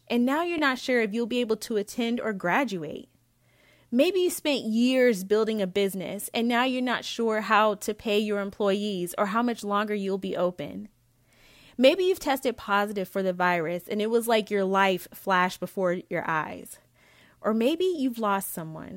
and now you're not sure if you'll be able to attend or graduate. Maybe you spent years building a business, and now you're not sure how to pay your employees or how much longer you'll be open. Maybe you've tested positive for the virus, and it was like your life flashed before your eyes. Or maybe you've lost someone.